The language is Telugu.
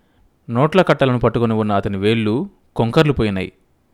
నోట్ల కట్టలను పట్టుకుని ఉన్న అతని వేళ్ళు కొంకర్లు పోయినాయి